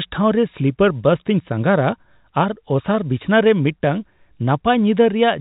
ᱡᱚᱥᱴᱷᱟᱣ ᱨᱮ ᱥᱞᱤᱯᱟᱨ ᱵᱟᱥᱛᱤᱧ ᱥᱟᱸᱜᱷᱟᱨᱟ ᱟᱨ ᱚᱥᱟᱨ ᱵᱤᱪᱷᱱᱟᱹᱨᱮ ᱢᱤᱫᱴᱟᱝ ᱱᱟᱯᱟᱭ ᱧᱤᱫᱟᱹ ᱨᱮᱭᱟᱜ